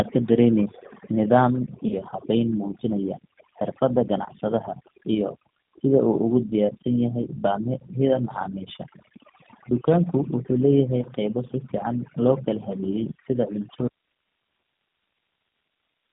ka dareemaysaa nidaam iyo habeyn muujinaya xirfadda ganacsadaha iyo sida uu ugu diyaarsan yahay baahida macaamiisha. Dukaanku wuxuu leeyahay qaybo si fiican loo kala habeeyey sida cuntooyin,